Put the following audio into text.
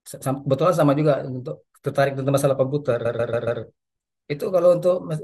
sa- sam- kebetulan sama juga untuk tertarik tentang masalah komputer. Itu kalau untuk